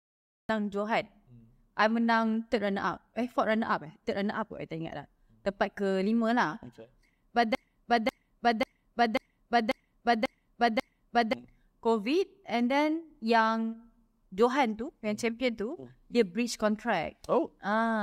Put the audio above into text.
menang Johan. I menang third runner up Eh fourth runner up eh Third runner up pun I tak ingat lah Tempat ke lima lah But hmm. Covid and then yang Johan tu yang hmm. champion tu hmm. Dia breach contract Oh Ah